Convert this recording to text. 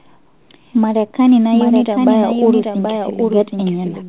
Marekani nayieu nitabaya Urusi nkisiligat